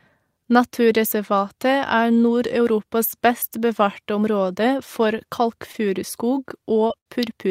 Naturreservatet er Nord-Europas best bevarte område for kalkfuruskog og